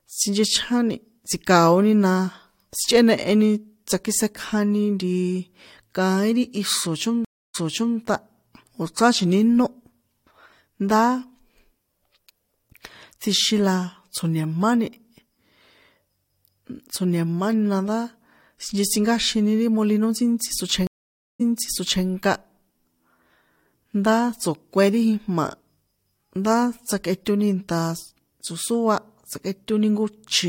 Sinchechjáni tsika̱oni na sichꞌeneheni, tsitsjekjani kaín ri ixro̱ chónṭa ó chrán chji̱nínó ndáa, tjixin la tso̱ni̱máni, tsjo̱ni̱mani na ndá sinchetsinkáxini ri molinó ntsíntsí tsochjenkä, ndá tso̱kuen ri jijma, ndá tsaketoni ìnṭa̱ tso̱sóa, tsjakꞌetoni jnko chi̱,